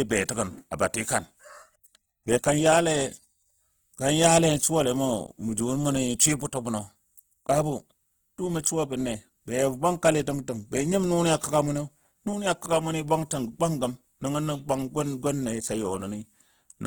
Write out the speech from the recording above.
a be təgən a ba tikan. Bekan yale ya suwale mou jʊni nyi swɨ bʊto mʊno, babu dʊʊmo suwa bənle be yɔbə bwangkale dəng dəng. Be nyim nʊni a kəga muniyo, nʊni a kəga mʊni bwangtən bwangəm nəngɔ nʊ gʊne sa yɔ nəni,